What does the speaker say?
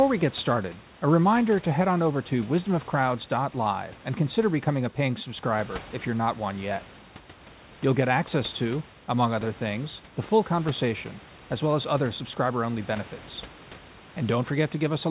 we get started, a reminder to head on over to wisdomofcrowds.live and consider becoming a paying subscriber if you're not one yet. You'll get access to, among other things, the full conversation, as well as other subscriber only benefits. And don't forget to give us a